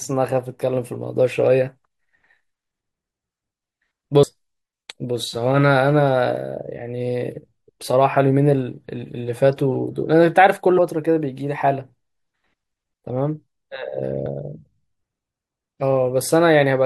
ان انا خايف اتكلم في الموضوع شوية بص بص هو انا انا يعني بصراحة اليومين ال- ال- اللي فاتوا دول انا انت عارف كل فترة كده بيجي لي حالة تمام اه آه، بس انا يعني هبقى